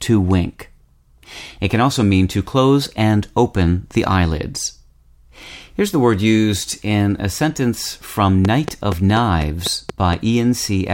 to wink. It can also mean to close and open the eyelids. Here's the word used in a sentence from Night of Knives by Ian C.